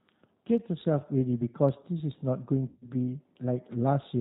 get yourself ready because this is not going be like last